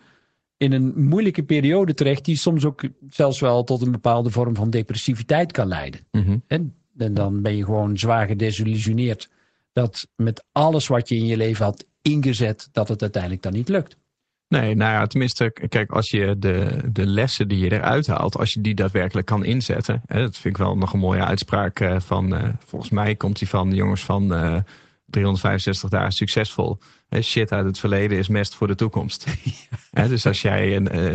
in een moeilijke periode terecht. Die soms ook zelfs wel tot een bepaalde vorm van depressiviteit kan leiden. Mhm. en, en dan ben je gewoon zwaar gedesillusioneerd. Dat met alles wat je in je leven had ingezet dat het uiteindelijk dan niet lukt. Nee, nou ja, tenminste, kijk, als je de, de lessen die je eruit haalt, als je die daadwerkelijk kan inzetten. Hè, dat vind ik wel nog een mooie uitspraak eh, van, eh, volgens mij komt die van de jongens van 365 eh, dagen succesvol. shit uit het verleden is mest voor de toekomst. dus als jij een